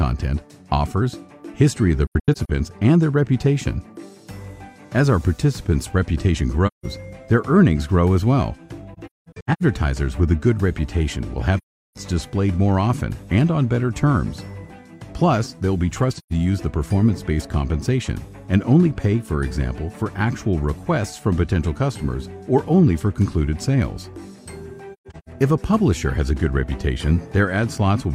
content, offers, history of the participants, and their reputation. As our participants' reputation grows, their earnings grow as well. Advertisers with a good reputation will have ads displayed more often and on better terms, Plus, they'll be trusted to use the performance-based compensation and only pay, for example, for actual requests from potential customers or only for concluded sales. If a publisher has a good reputation, their ad slots will